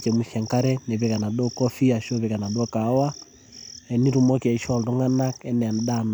atipika enkare nibukoki kaawa ashu coffee nicho iltung'anak